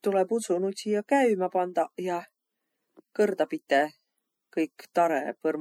tulõ pudsunudsija käümä pandaq ja kõrdapite kõik tarõ